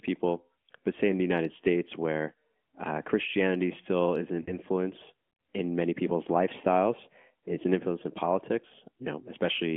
people, but say in the United States where uh, Christianity still is an influence in many people's lifestyles, it's an influence in politics, you know, especially